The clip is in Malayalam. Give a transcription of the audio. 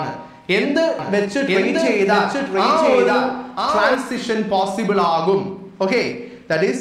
എന്ത് വെച്ച് ട്രീറ്റ് ചെയ്താൽ ആ ഒരു ട്രാൻസിഷൻ പോസിബിൾ ആകും ഓക്കെ ദാറ്റ് ഈസ്